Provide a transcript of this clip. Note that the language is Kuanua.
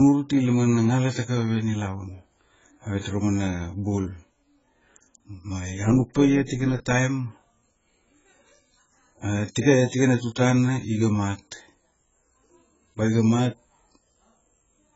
bunurut ila ti nagala takaveve nilaun. Avet ra mana bul. Ma iau nuk paia tikana taim, a tika- tikana tutana iga mat. Ba i ga mat,